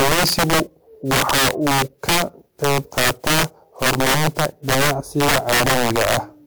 Kalluumaysigu waxa uu ka qayb qaataa horumarinta ganacsiga caalamiga ah.